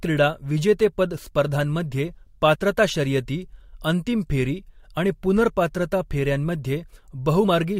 विजेतेपद स्पर्धांमध्ये पात्रता शर्यती, अंतिम फेरी आणि पुनर्पात्रता फेऱ्यांमध्ये बहु मार्गी